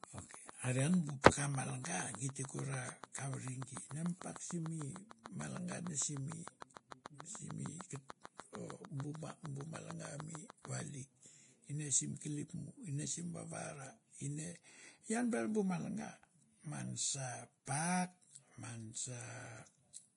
ok are ian bu paka malanga gei te ko ra kavre gi, ne pak simi malanga ne simi simi o bu ba malanga mi valik ine sim kalip, sim vavara ine ian ber bu malanga man sa pak, man sa